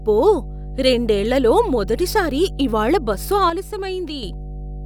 అబ్బో, రెండేళ్లలో మొదటిసారి ఇవాళ్ళ బస్సు ఆలస్యమయ్యింది.